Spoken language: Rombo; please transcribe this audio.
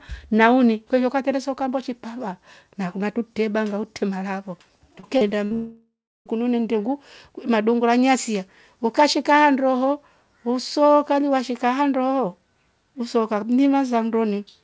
na uni kweiya ukatereza uakambiwa chipaba na kuna artu tebanga ngauti marango tukaienda nunu ndengu madungula nyasia ukashika handoo uso ukaliwa shika hando uso ukamnyima za ndoni